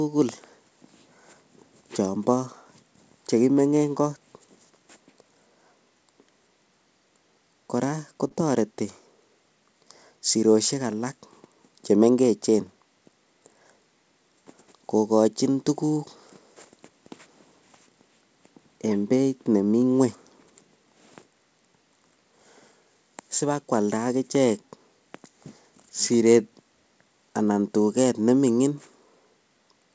chombo chekimeng'en koot, kora kotoreti siroshek chemeng'echen kokochin tukuk en beit nemii ng'weny sibakwalda akichek sireet anan duket neming'in